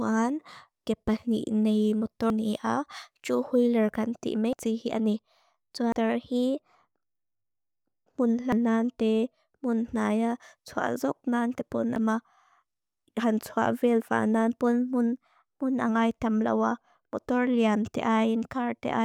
tsúan. Kepa hni'ni motor hi'ani a, tsu huilir kan tímei tí hi'ani. Tsúan skóóter hii mun nantei, mun naya, tsua zók nante pon a osama. Han tsua vilvanan pon mun angaytam lawa. Motor lian te ajen, kar te